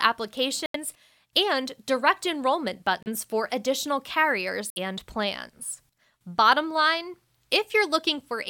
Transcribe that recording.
applications, and direct enrollment buttons for additional carriers and plans. Bottom line if you're looking for